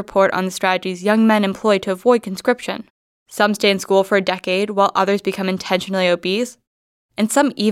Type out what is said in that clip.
report on the strategies young men employ to avoid conscription. Some stay in school for a decade while others become intentionally obese, and some